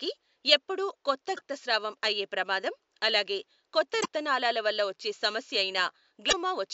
ఎప్పుడూ కొత్తగా రక్తస్రావం అయ్యే ప్రమాదం, అలాగే కొత్త రక్తనాళాల వల్ల వచ్చే సమస్య అయిన గ్లాకోమా వచ్చే